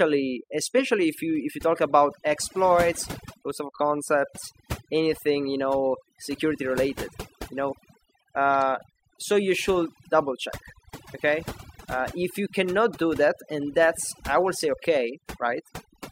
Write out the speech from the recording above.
especially if you if you talk about exploits proofs of concepts anything you know security related you know uh, so you should double check okay uh, if you cannot do that and that's i will say okay right